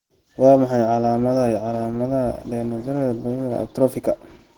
Waa maxay calaamadaha iyo calaamadaha Dentatorubralka pallidoluysianka atrophika?